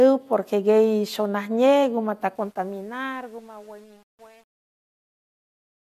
porque guieyxonajnej ngumetacontaminar ngumeawün nincuej que